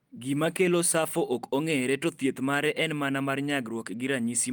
gimakelo SAPHO ok ong'ere to thieth mare en mana mar nyagruok gi ranyisi